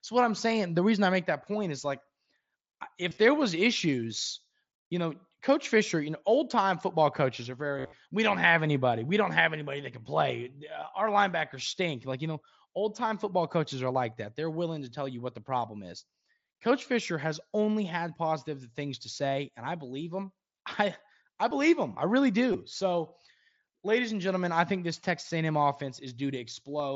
So what I'm saying, the reason I make that point is like if there was issues, you know, Coach Fisher, you know, old time football coaches are very, we don't have anybody. We don't have anybody that can play. Uh, our linebackers stink. Like, you know, old time football coaches are like that. They're willing to tell you what the problem is. Coach Fisher has only had positive things to say, and I believe him. I, I believe him. I really do. So, ladies and gentlemen, I think this Texas A&M offense is due to explode.